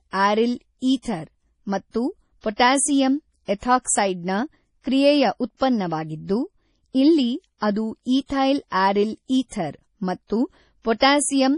ಆರಿಲ್ ether ಮತ್ತು potassium ಎಥಾಕ್ಸೈಡ್ನ ಕ್ರಿಯೆಯ ಉತ್ಪನ್ನವಾಗಿದ್ದು ಇಲ್ಲಿ ಅದು ಈಥೈಲ್ ಆರಿಲ್ ಈಥರ್ ಮತ್ತು ಪೊಟ್ಯಾಸಿಯಮ್